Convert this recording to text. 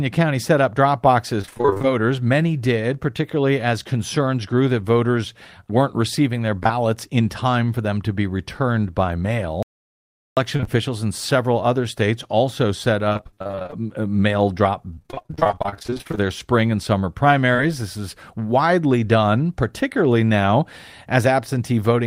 county set up drop boxes for voters. Many did, particularly as concerns grew that voters weren't receiving their ballots in time for them to be returned by mail. Election officials in several other states also set up uh, uh mail drop drop boxes for their spring and summer primaries. This is widely done, particularly now as absentee voting